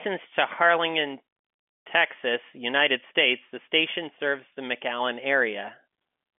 Licensed to Harlingen, Texas, United States, the station serves the McAllen area.